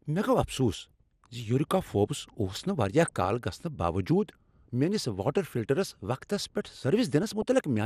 مےٚ گوٚو افسوس ز یوریکا فوربز اوس نہٕ واریاہ کال گژھنہٕ باوجوٗد میٲنس واٹر فلٹرس وقتس پیٹھ سروس دنس متعلق